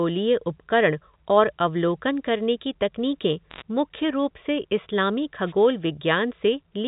खगोलीय उपकरण और अवलोकन करने की तकनीकें मुख्य रूप से इस्लामी खगोल विज्ञान से ली